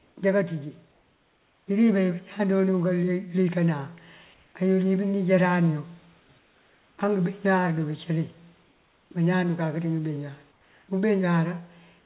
njá kancíji. Iriba yuyi bañaan doonkalikëna ayël yuyi bañaan doonkannijëran angëbeñuwar ruwee cëli abañaan dukak ţí ngëbañuwar. Ubeñuwar ulolan